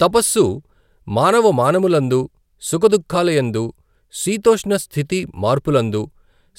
తపస్సు మానవమానములందు సుఖదుఃఖాల యందు శీతోష్ణ స్థితి మార్పులందు